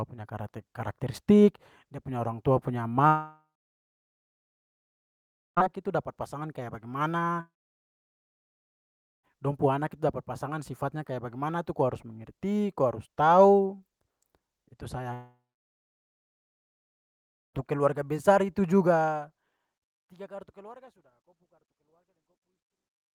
punya karakter-karakteristik, dia punya orang tua punya mau, anak itu dapat pasangan kayak bagemana, Dong pu anak itu dapat pasangan sifatnya kayak bagemana tu ko harus mengerti, ko harus tahu. Itu sa satu keluarga besar itu juga, tiga kartu keluarga sudah, ko pu kartu keluarga dan ko pu istri,